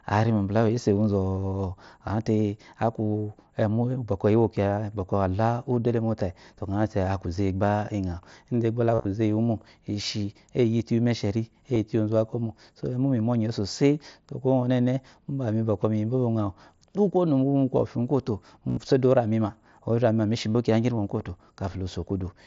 arima mbala wu ayese wu ɔhɔ kyamataemu uwu bɔkɔ ewo kiya bo'kɔ ala udu le mo tayi øazɔte aku izeyi gba idawu indegba lbalaku izeyi wu mo iyitu iyi ozumakɔ mo eyitu eyi ozumakɔ mo eyitu eyi ozumak mo so emu mimyenye wu soseyi soku wo nga ɔneneumbami bɔkɔ miyi bɔkɔ oyawu kwo kwɔfi mukote sai de orami mi ma oramima mishi ibo kiya ngiri mo mukwoto kafi loso kudu